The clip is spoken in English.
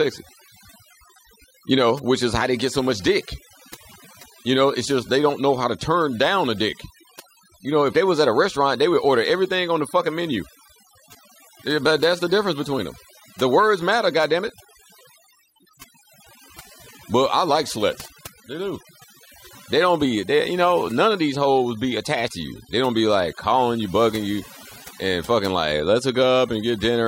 sexy. You know, which is how they get so much dick. You know, it's just they don't know how to turn down a dick. You know, if they was at a restaurant, they would order everything on the fucking menu. Yeah, but that's the difference between them. The words matter, goddamn it. But I like sluts. They do. They don't be they you know, none of these hoes be attached to you. They don't be like calling you, bugging you, and fucking like, let's hook up and get dinner